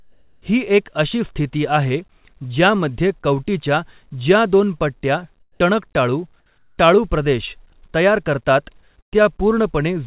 ही एक अशी स्थिती आहे, ज्यामध्ये कवटीच्या ज्या दोन पट्ट्या टणक टाळू, टाळूप्रदेश तयार करतात, त्या पूर्णपणे